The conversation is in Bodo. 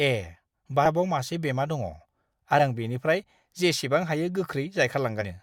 ए, बाथ-टाबआव मासे बेमा दङ आरो आं बेनिफ्राय जेसेबां हायो गोख्रै जायखारलांगासिनो!